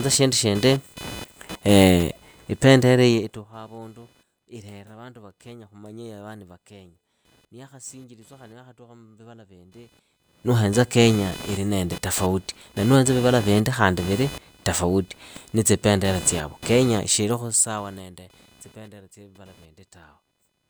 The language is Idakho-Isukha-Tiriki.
shindu shindi, ipenderaiyi, itukha havundu ilera vandu va kenya khumanya yava ni vakenya, niyakhasinjiritswa khali niwakhatukha mbivala vindi, nuhenza kenya ili nende tofauti. na nuhenza vivala vindi khandi vili tofauti, na tsipendera tsiavo. Kenya shiilikhu sawa nende tsipendera tsia vivala vindi tawe.